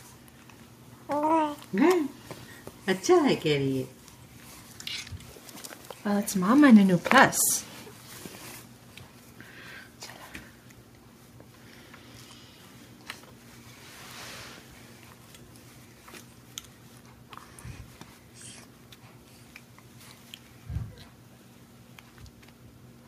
हैं अच्छा है कह रही Well, it's Mama and a new plus.